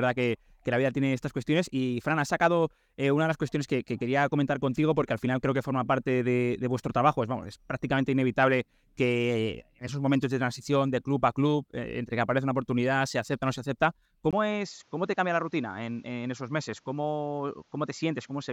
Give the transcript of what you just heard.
verdad que que la vida tiene estas cuestiones. Y Fran, ha sacado eh, una de las cuestiones que, quería comentar contigo, porque al final creo que forma parte de, vuestro trabajo. Es, es prácticamente inevitable que en esos momentos de transición de club a club, eh, entre que aparece una oportunidad, se acepta o no se acepta, ¿cómo, es, ¿cómo te cambia la rutina en, esos meses? ¿Cómo, ¿Cómo te sientes? ¿Cómo se